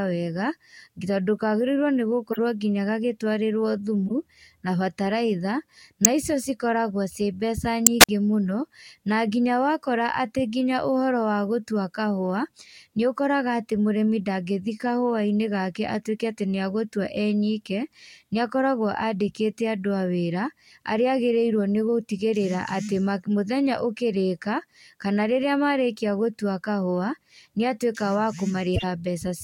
wega, tondũ kagĩrĩirwo nginya nĩ gũkorwo gagĩtwarĩrwo thumu na bataraitha. Na icio cikoragwo ciĩ mbeca nyingĩ mũno. Na nginya wakora atĩ nginya ũhoro wa gũtua kahũa, nĩ ũkoraga atĩ mũrĩmi ndangĩthia kahũa-inĩ gake gũtuĩke atĩ nĩ agũtua e nyike, nĩ akoragwo andĩkĩte andũ a wĩra, arĩa agĩrĩirwo nĩ gũtigĩrĩra atĩ mũthenya ũkĩrĩka kana rĩrĩa marĩkia gũtua kahũa, nĩatuĩka wa kũmarĩha mbeca